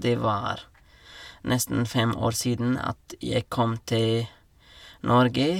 Det var nesten fem år siden at jeg kom til Norge.